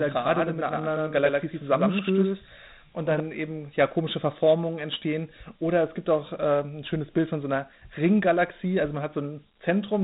gerade mit einer anderen Galaxie zusammenstößt und dann eben ja komische Verformungen entstehen. Oder es gibt auch äh, ein schönes Bild von so einer Ringgalaxie. Also man hat so ein Zentrum,